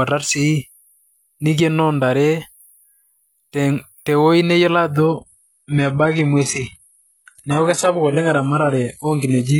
mwaatat sii naibooyo ntare e tewuni mayiolo alo ,neaku kesapuk oleng' eramatare onkinejik